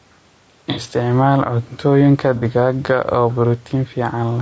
Isticmaal cuntooyinka digaag oo borotiin fican